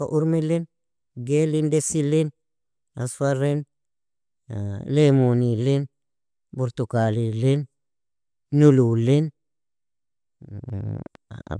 urmilin, gailin, desilin, asfarin, lemunilin, burtukalilin, nululin,